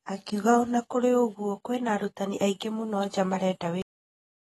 Akiuga ona kũrĩ ũguo kwĩna arũtani aingĩ mũno nja marenda wĩra